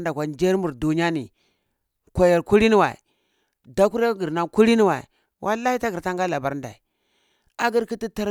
nda akwa nzir mu nar duniyani nkwar kulni weh ndakureh ganini kulini weh wallahi tagar tagha labar ndeh agar kati